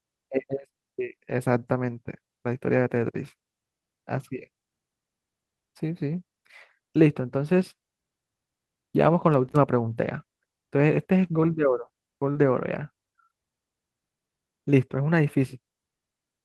es- sí, exactamente, la historia de Tetris. Así es. Sí, sí. Listo, entonces, ya vamos con la última pregunta ya. Entonces, este es gol de oro, gol de oro ya. Listo, es una difícil,